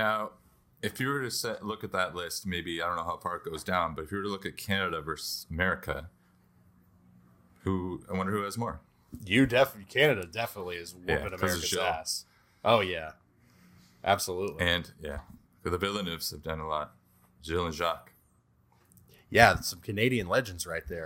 Now, if you were to set, look at that list, maybe I don't know how far it goes down, but if you were to look at Canada versus America, who I wonder who has more. You definitely Canada definitely is whooping yeah, America's ass. Oh yeah, absolutely. And yeah, the Villeneuves have done a lot. Gilles and Jacques. Yeah, some Canadian legends right there.